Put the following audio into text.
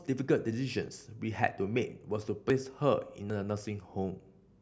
difficult decisions we had to make was to place her in a nursing home